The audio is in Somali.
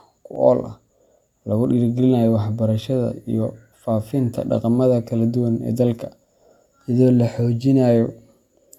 ku ool ah oo lagu dhiirrigeliyo waxbarashada iyo faafinta dhaqamada kala duwan ee dalka, iyadoo la xoojinayo